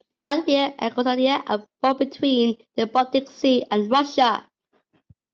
Latvia and Estonia are both between the Baltic Sea and Russia.